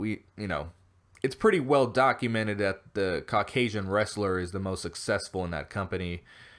we you know it's pretty well documented that the Caucasian wrestler is the most successful in that company,